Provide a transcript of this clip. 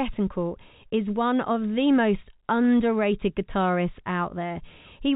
Bettencourt is one of the most underrated guitarists out there. He